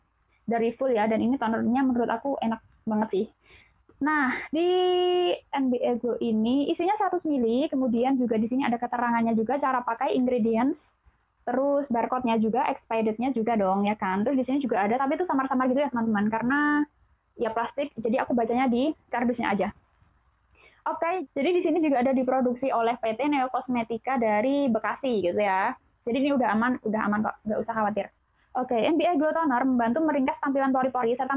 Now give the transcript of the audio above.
dari full ya, dan ini tonernya menurut aku enak banget sih. Nah, di NBA Glow ini isinya 100 ml, kemudian juga di sini ada keterangannya juga cara pakai ingredients Terus barcode-nya juga, expired-nya juga dong ya kan. Terus di sini juga ada, tapi itu samar-samar gitu ya teman-teman karena ya plastik. Jadi aku bacanya di kardusnya aja. Oke, okay, jadi di sini juga ada diproduksi oleh PT Neo Kosmetika dari Bekasi gitu ya. Jadi ini udah aman, udah aman kok, nggak usah khawatir. Oke, okay, MBA Glow Toner membantu meringkas tampilan pori-pori serta